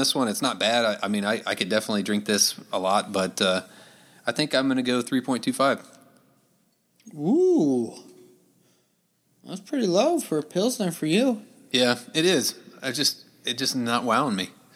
this one. It's not bad. I, I mean, I, I, could definitely drink this a lot, but uh, I think I'm going to go 3.25. Ooh, that's pretty low for a pilsner for you. Yeah, it is. I just it just not wowing me.